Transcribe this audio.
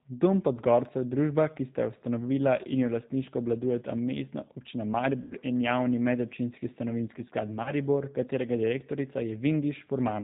Dom pod gorco je družba, ki sta jo ustanovila in jo lastniško obvladujeta Mestna občina Maribor in Javni medobčinski stanovanjski sklad Maribor, katerega direktorica je Vindiš Furmanova.